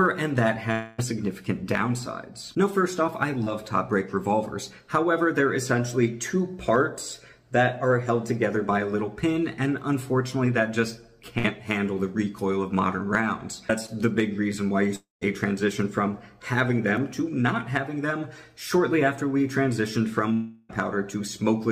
and that has significant downsides. Now first off, I love top break revolvers. However, they're essentially two parts that are held together by a little pin and unfortunately that just can't handle the recoil of modern rounds. That's the big reason why you a transition from having them to not having them shortly after we transitioned from powder to smokeless